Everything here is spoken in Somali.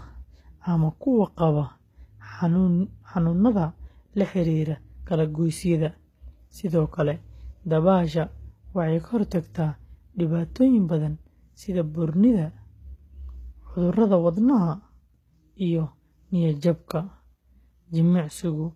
ama kuwa qaba xanuunada la xiriira kala-goysyada. Sidoo kale, dabaasha waxay ka hortagtaa dhibaatooyin badan sida buurnida, cudurrada wadnaha, iyo niyad-jabka. Jimicsigu